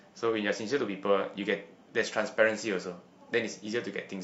so we have sincere to be birth you get that's transparency also then it's easier to get things